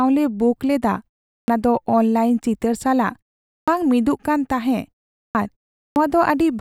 ᱞᱮ ᱵᱩᱠ ᱞᱮᱫᱟ , ᱚᱱᱟ ᱫᱚ ᱚᱱᱞᱟᱭᱤᱱ ᱪᱤᱛᱟᱹᱨ ᱥᱟᱞᱟᱜ ᱵᱟᱝ ᱢᱤᱫᱚᱜ ᱠᱟᱱ ᱛᱟᱦᱮᱸᱜ ᱟᱨ ᱱᱚᱶᱟ ᱫᱚ ᱟᱹᱰᱤ